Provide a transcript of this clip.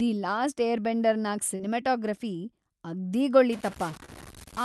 """the last ಏರ್ಬೆಂಡರ್""ನಾಗ್‌ cinematography ಅಗ್ದೀ ಗೊಳ್ಳಿತ್ತಪಾ, ಆ